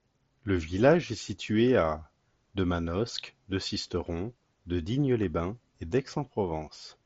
Le village est situé à de Manosque, de Sisteron, de Digne-les-Bains et d'Aix-en-Provence.